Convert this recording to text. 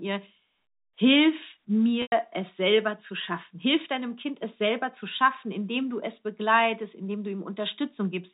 ihr. Hilf mir, es selber zu schaffen. Hilf deinem Kind, es selber zu schaffen, indem du es begleitest, indem du ihm Unterstützung gibst,